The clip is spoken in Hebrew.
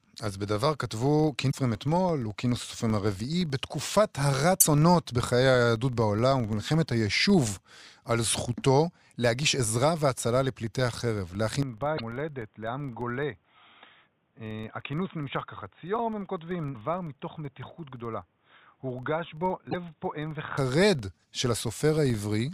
אז בדבר כתבו, כינוס הסופרים אתמול הוא כינוס הסופרים הרביעי בתקופת הרת אסונות בחיי היהדות בעולם ובמלחמת היישוב על זכותו להגיש עזרה והצלה לפליטי החרב, להכין בית ומולדת לעם גולה. Uh, הכינוס נמשך כחצי יום, הם כותבים, עבר מתוך מתיחות גדולה. הורגש בו לב פועם וחרד של הסופר העברי